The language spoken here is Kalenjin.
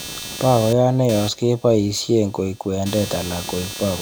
Bokoiyot neyos keboisien koik kwended alan koik